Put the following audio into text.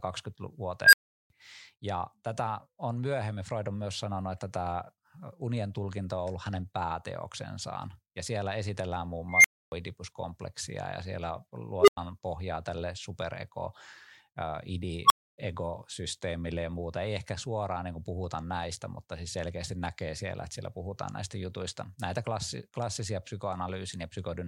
1920-vuoteen Ja tätä on myöhemmin, Freud on myös sanonut, että tämä unien tulkinta on ollut hänen pääteoksensaan. Ja siellä esitellään muun oidipuskompleksia ja siellä luodaan pohjaa tälle supereko ID-ego-systeemille ja muuta. Ei ehkä suoraan niin puhuta näistä, mutta siis selkeästi näkee siellä, että siellä puhutaan näistä jutuista. Näitä klassi, klassisia psykoanalyysin ja